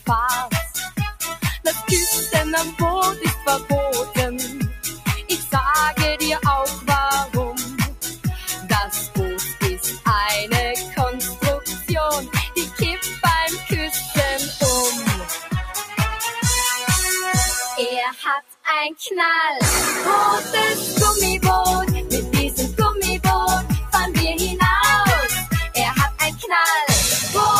Knall.